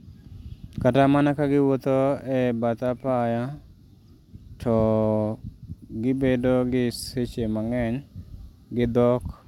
"Kata mana ka giwuotho e pet apaya, to gibedo gi sache mang'eny, gi dhok